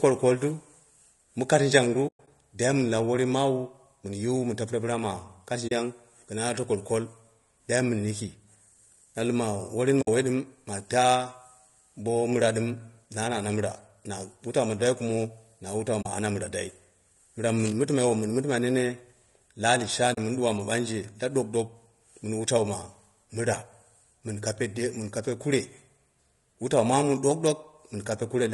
tokorkoldu? Mɨ katingjanru dai mo lau worin mawa min yiwu mɨn tapire pɨra ma katma jan gɨn ana tokor kool dai min yiki. Ɓala ma worin woi ɗim mata bo mira ɗɨm, na na namɨra, na wutau ma dwai kumo na wutau mana mira dai, mira mɨ mɨn mitimai mɨn mɨtimnene la ali shani mɨn mɨn ɗuwama ɓangge la ɗonɗok, mɨn wutau ma mira, mɨn kape de, mɨn kape kure, wuta u mamu mɨ ɗokɗok mɨn kape kure